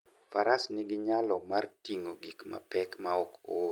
Faras nigi nyalo mar ting'o gik mapek maok ool.